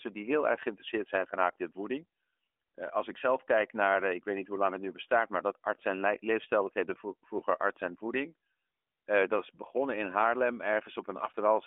die heel erg geïnteresseerd zijn geraakt in voeding. als ik zelf kijk naar, ik weet niet hoe lang het nu bestaat, maar dat arts en leefstijl, dat heette vroeger arts en voeding. dat is begonnen in Haarlem, ergens op een